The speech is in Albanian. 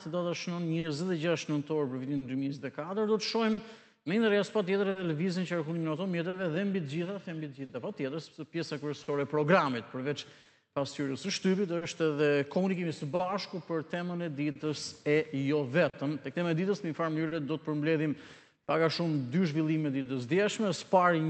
do të shënon 26 nëntorë për vitin 2024, do të shojmë me në rjesë pa tjetër edhe lëvizin që arkullim në ato mjetëve dhe mbi gjitha, dhe mbi gjitha pa tjetër, sepse pjesa kërësore programit, përveç pasyrës së shtypit, është edhe komunikimi së bashku për temën e ditës e jo vetëm. Tek tema e ditës në një farë mënyrë do të përmbledhim pak a shumë dy zhvillime ditës djeshme, së pari